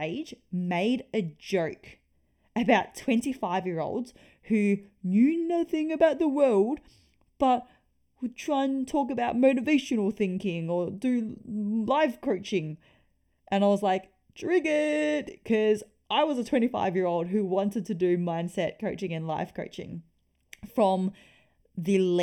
stage made a joke about 25 year olds who knew nothing about the world but would try and talk about motivational thinking or do life coaching. And I was like, triggered, because I was a 25 year old who wanted to do mindset coaching and life coaching from the